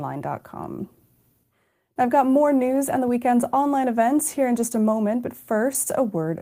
StarTrekOnline.com. I've got more news and the weekend's online events here in just a moment, but first, a word